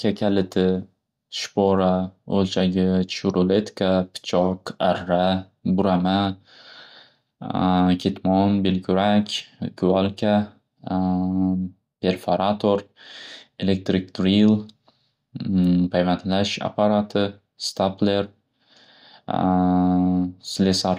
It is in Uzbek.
kaliti, shpora, o'lchagich, ruletka, pichoq, arra, burama, ketmon, belkurak, kuvalka, perfarator, elektrik priyu, payvantlash aparati, stapler, slesar